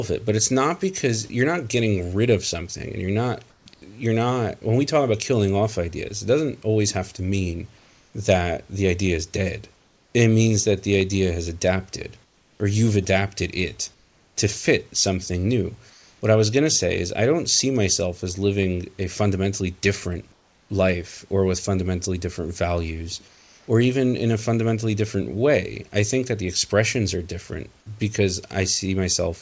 it. But it's not because you're not getting rid of something, and you're not you're not when we talk about killing off ideas. It doesn't always have to mean that the idea is dead. It means that the idea has adapted, or you've adapted it to fit something new. What I was going to say is, I don't see myself as living a fundamentally different life or with fundamentally different values or even in a fundamentally different way. I think that the expressions are different because I see myself